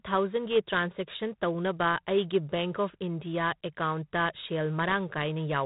ꯊꯥꯎꯖꯟꯒꯤ ꯇ꯭ꯔꯥꯟꯁꯖꯦꯛꯁꯟ ꯇꯧꯅꯕ ꯑꯩꯒꯤ ꯕꯦꯡꯛ ꯑꯣꯐ ꯏꯟꯗꯤꯌꯥ ꯑꯦꯀꯥꯎꯟꯇ ꯁꯦꯜ ꯃꯔꯥꯡ ꯀꯥꯏꯅ